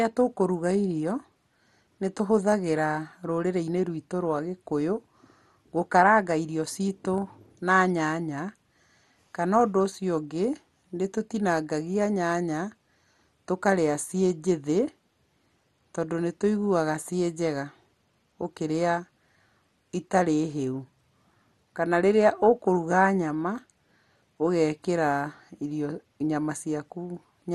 tũkũruga irio, nĩ tũhũthagĩra rũrĩrĩ-inĩ ruitũ rwa gĩkũyũ gũkaranga irio citũ na nyanya. Kana ũndũ ũcio ũngĩ, nĩ tũtinangagia nyanya tũkarĩa ciĩ njĩthĩ tondũ nĩ tũiguaga ci njega itarĩ hĩu. Kana rĩrĩa ũkũruga nyama ũgekĩra irio, nyama ciaku